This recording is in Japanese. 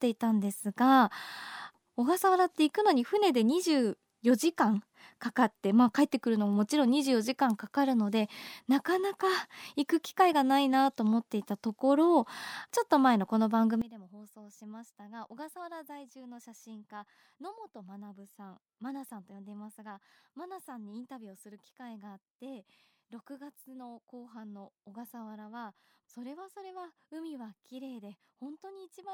ていたんですが小笠原って行くのに船で24時間かかって、まあ、帰ってくるのももちろん24時間かかるのでなかなか行く機会がないなと思っていたところちょっと前のこの番組でも放送しましたが小笠原在住の写真家野本学さんマナさんと呼んでいますがマナさんにインタビューをする機会があって6月の後半の小笠原はそれはそれは海は綺麗で本当に一番